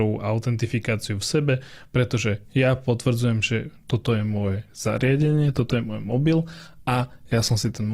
autentifikáciu v sebe, pretože ja potvrdzujem, že toto je moje zariadenie, toto je môj mobil a ja som si ten